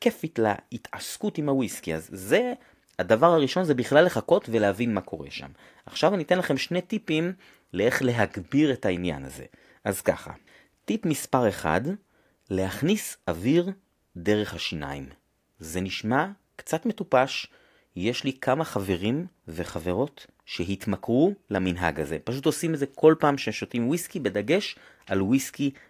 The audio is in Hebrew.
כיפית להתעסקות עם הוויסקי, אז זה הדבר הראשון זה בכלל לחכות ולהבין מה קורה שם. עכשיו אני אתן לכם שני טיפים לאיך להגביר את העניין הזה. אז ככה, טיפ מספר 1, להכניס אוויר דרך השיניים. זה נשמע קצת מטופש, יש לי כמה חברים וחברות שהתמכרו למנהג הזה. פשוט עושים את זה כל פעם ששותים וויסקי, בדגש על וויסקי